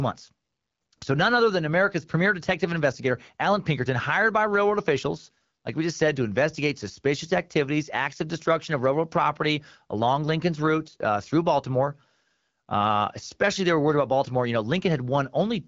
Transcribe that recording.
months. So none other than America's premier detective and investigator, Allan Pinkerton, hired by railroad officials, like we just said, to investigate suspicious activities, acts of destruction of railroad property along Lincoln's route uh, through Baltimore. Uh, especially they were worried about Baltimore. You know, Lincoln had won only